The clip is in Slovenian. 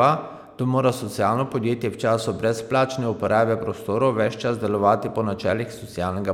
da mora socialno podjetje v času brezplačne uporabe prostorov ves čas delovati po načelih socialnega